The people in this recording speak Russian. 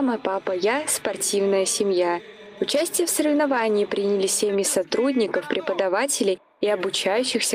папа, я – спортивная семья». Участие в соревновании приняли семьи сотрудников, преподавателей и обучающихся